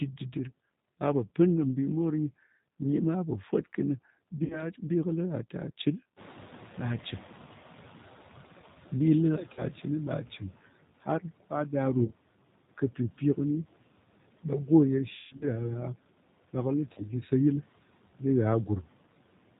shit didir. A pa pin bimor nyi. Nyi ma pa fot kɨni ɓi kɨ li gha ta a cin, ɓa a cin, ɓi li gha ta a cin ta ɓa a cin, har ko a da a ru kɨ pipikini, ɓa go ye shit biɗa ɓa kilinta khi seyil. Ha gurum,